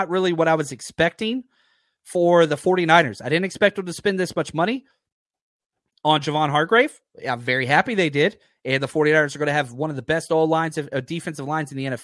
really what I was expecting for the 49ers. I didn't expect them to spend this much money on Javon Hargrave. I'm very happy they did. And the 49ers are going to have one of the best all lines of uh, defensive lines in the